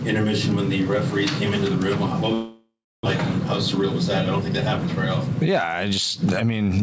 intermission when the referees came into the room. What was like? How surreal was that? I don't think that happens very often. Yeah, I just, I mean,